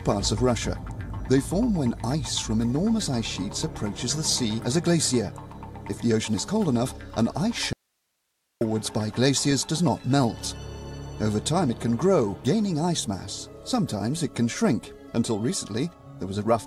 parts of Russia. They form when ice from enormous ice sheets approaches the sea as a glacier if the ocean is cold enough, an ice shelf forwards by glaciers does not melt. Over time, it can grow, gaining ice mass. Sometimes it can shrink. Until recently, there was a rough